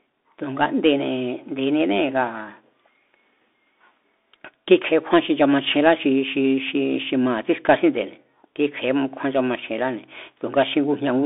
Tu̱nga nde̱ne̱, ndeninée̱ ngaa̱ kíkje̱é kjúán xi nchamachjenrá xí, xi, xi mara̱ tsíska xínde̱ne̱, kíke̱é kju̱a̱n nchamachjenráne̱, tu̱nga xi ngujña̱